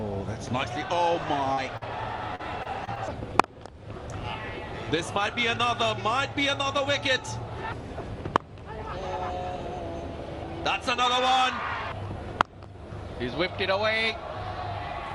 Oh, that's nicely. Oh my. This might be another, might be another wicket. That's another one. He's whipped it away.